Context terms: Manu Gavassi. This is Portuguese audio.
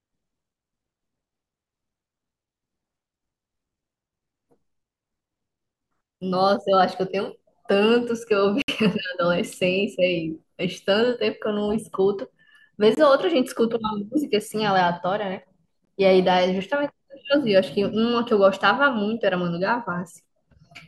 Nossa, eu acho que eu tenho tantos que eu ouvi na adolescência e faz tanto tempo que eu não escuto. Vez ou outra a gente escuta uma música assim, aleatória, né? E aí dá justamente o que eu ouvi. Eu acho que uma que eu gostava muito era Manu Gavassi,